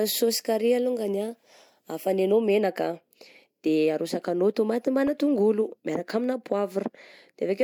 sôsy carry alongany ah, afagnainao menaka, de arosakanao tômaty mbana tongolo miaraka amigna poavra, de avy akeo